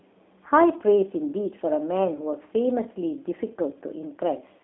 high praise indeed from a man who was famously difficult to impress